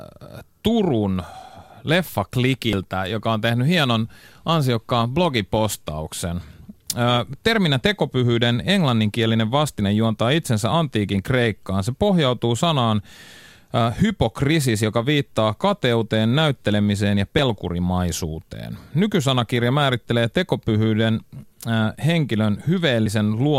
äh, Turun leffaklikiltä, joka on tehnyt hienon ansiokkaan blogipostauksen. Äh, terminä tekopyhyyden englanninkielinen vastine juontaa itsensä antiikin kreikkaan. Se pohjautuu sanaan äh, hypokrisis, joka viittaa kateuteen, näyttelemiseen ja pelkurimaisuuteen. Nykysanakirja määrittelee tekopyhyyden henkilön hyveellisen